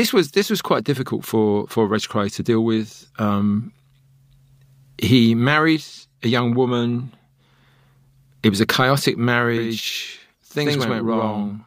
this was this was quite difficult for for Reg Kray to deal with. Um, he married a young woman. It was a chaotic marriage. Things went wrong.